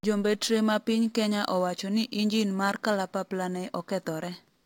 Jombetre ma piny Kenya owacho ni injin mar kalapapla ne okethore